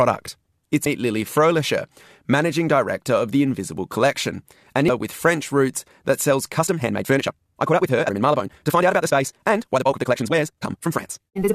product. It's meet Lily Frolicher, managing director of the Invisible Collection, an with French roots that sells custom handmade furniture. I caught up with her at in Marylebone to find out about the space and why the bulk of the collection's wares come from France. Invisible